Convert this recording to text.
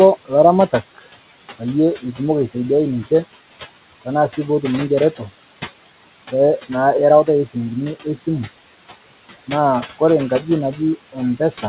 laramatak piitumoki aisaidiai ninshee tanaa sii peetum ninshe retoo erawata esilinkini esimu naa Kore nkaji najii empesa